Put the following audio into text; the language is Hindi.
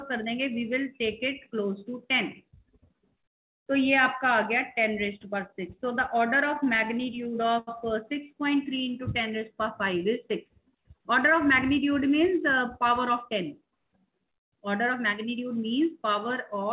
कर देंगे we will take it close to ten तो ये आपका आ गया टेन रेस्ट पर six so the order of magnitude of six point three into ten raised पर five is six order of magnitude means power of ten order of magnitude means power